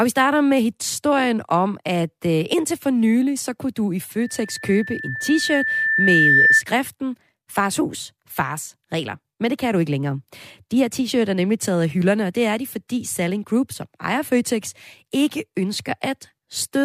Og vi starter med historien om, at øh, indtil for nylig, så kunne du i Føtex købe en t-shirt med øh, skriften Fars hus, fars regler. Men det kan du ikke længere. De her t-shirts er nemlig taget af hylderne, og det er de, fordi Selling Group, som ejer Føtex, ikke ønsker at støde